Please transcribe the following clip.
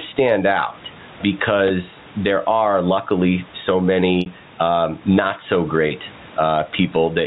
stand out because there are luckily so many um, not so great uh, people that